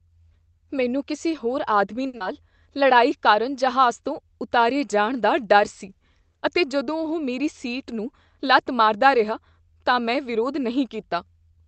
ਮੈਨੂੰ ਕਿਸੇ ਹੋਰ ਆਦਮੀ ਨਾਲ ਲੜਾਈ ਕਾਰਨ ਜਹਾਜ਼ ਤੋਂ ਉਤਾਰੇ ਜਾਣ ਦਾ ਡਰ ਸੀ ਅਤੇ ਜਦੋਂ ਉਹ ਮੇਰੀ ਸੀਟ ਨੂੰ ਲੱਤ ਮਾਰਦਾ ਰਿਹਾ ਤਾਂ ਮੈਂ ਵਿਰੋਧ ਨਹੀਂ ਕੀਤਾ।